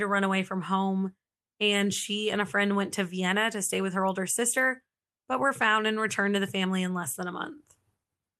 to run away from home, and she and a friend went to Vienna to stay with her older sister, but were found and returned to the family in less than a month.